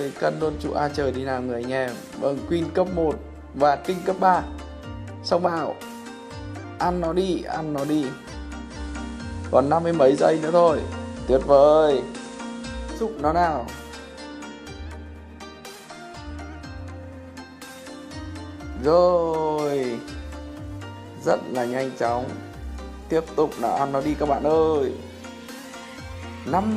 cân đôn trụ A trời đi nào người anh em Vâng, Queen cấp 1 và King cấp 3 Xong vào Ăn nó đi, ăn nó đi Còn 50 mấy giây nữa thôi Tuyệt vời Xúc nó nào Rồi Rất là nhanh chóng Tiếp tục là ăn nó đi các bạn ơi